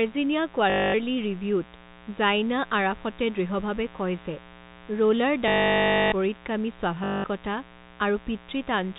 Virginia quarterly ৰিভিউ'ত Zaina আৰাফতে দৃঢ়ভাৱে কয় যে ৰ'লাৰ বিপৰীতকামী স্বাভাৱিকতা আৰু পিতৃতান্ত্ৰিক